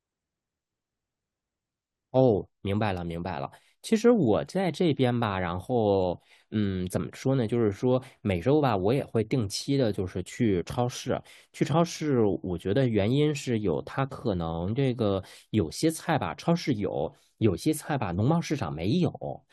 哦，明白了明白了。其实我在这边吧，然后嗯，怎么说呢？就是说每周吧，我也会定期的，就是去超市。去超市，我觉得原因是有它可能这个有些菜吧，超市有；有些菜吧，农贸市场没有。